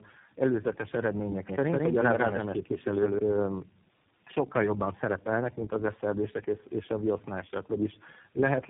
előzetes eredmények szerint, hogy a Razemes képviselők sokkal jobban szerepelnek, mint az eszeldések és a viosznások. Vagyis lehet